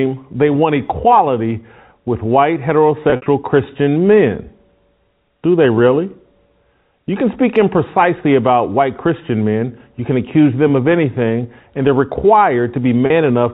they want equality with white heterosexual Christian men. Do they really? You can speak imprecisely about white Christian men, you can accuse them of anything, and they're required to be man enough